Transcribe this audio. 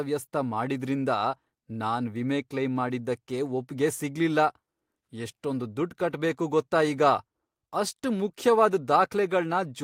ಅಸ್ತವ್ಯಸ್ತ ಮಾಡಿದ್ರಿಂದ ನಾನ್ ವಿಮೆ ಕ್ಲೈಮ್ ಮಾಡಿದ್ದಕ್ಕೆ ಒಪ್ಪ್ಗೆ ಸಿಗ್ಲಿಲ್ಲ. ಎಷ್ಟೊಂದ್ ದುಡ್ಡ್ ಕಟ್ಬೇಕು ಗೊತ್ತಾ ಈಗ! ಅಷ್ಟ್ ಮುಖ್ಯವಾದ್ ದಾಖ್ಲೆಗಳ್ನ